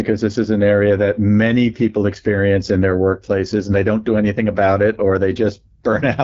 because this is an area that many people experience in their workplaces and they don't do anything about it or they just burn